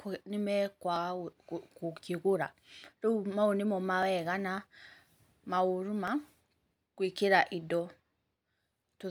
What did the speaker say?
nĩmekwaga gũkĩgũra. Rĩu mau nĩmo mawega na maũru ma gwĩkĩra indo